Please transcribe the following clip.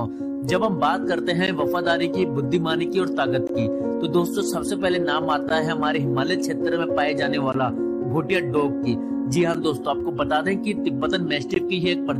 हूं जब हम बात करते हैं वफादारी की बुद्धिमानी की और ताकत की तो दोस्तों सबसे पहले नाम आता है हमारे हिमालय क्षेत्र में पाए जाने वाला भूटिया डॉग की जी हाँ दोस्तों आपको बता दें कि तिब्बतन मैस्टिफ की एक